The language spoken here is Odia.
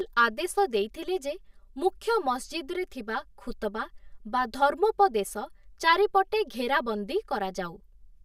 ଆଦେଶ ଦେଇଥିଲେ ଯେ, ମୁଖ୍ୟ ମସଜିଦ୍‌ରେ ଥିବା ଖୁତବା ବା ଧର୍ମୋପଦେଶ, ଚାରିପଟେ ଘେରାବନ୍ଦୀ କରାଯାଉ ।